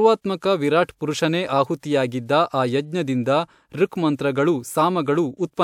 ಸರ್ವಾತ್ಮಕ ವಿರಾಟ್ ಪುರುಷನೆ ಆಹುತಿಯಾಗಿದ್ದ ಆ ಯಜ್ಞದಿಂದ ಋಕ್ ಮಂತ್ರಗಳೂ ಸಾಮಗಳೂ